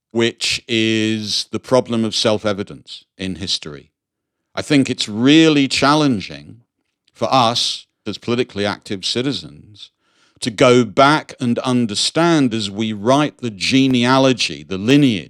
which is the problem of self evidence in history. I think it's really challenging for us as politically active citizens to go back and understand as we write the genealogy, the lineage,